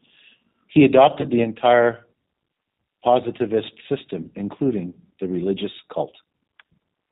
He adopted the entire positivist system, including the religious cult.